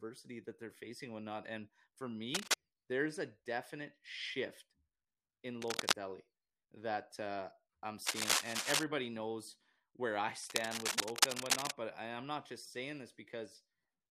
adversity that they're facing and whatnot. And for me, there's a definite shift in Locatelli that uh, I'm seeing. And everybody knows where I stand with Loca and whatnot, but I, am not just saying this because